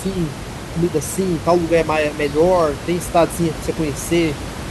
assim, comida assim, tal lugar é mai- é melhor, tem cidadezinha para você conhecer. O